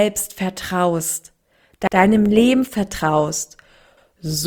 selbst vertraust, deinem Leben vertraust, so